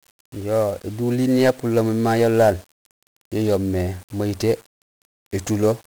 Yo éduliin ya pulomé mama yololaal yo yoomé mayité, étulo